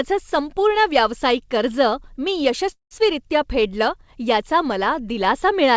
माझं संपूर्ण व्यावसायिक कर्ज मी यशस्वीरित्या फेडलं याचा मला दिलासा मिळाला